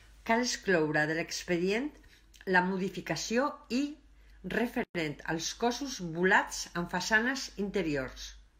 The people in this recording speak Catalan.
Cal excloure de l'expedient la modificació 'I' referent als cossos volats en façanes interiors.